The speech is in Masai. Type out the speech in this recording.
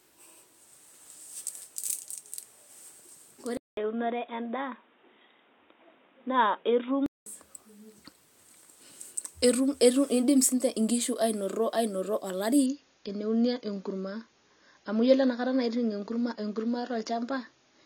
eidim siinche nkishu aanoto olari teneuni enkurma, amu ore enakata naiting' enkurma tolchamba